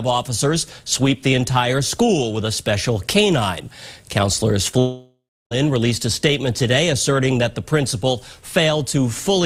officers sweep the entire school with a special canine. Councilors Flaherty Flynn released a statement today asserting that the principal failed to fully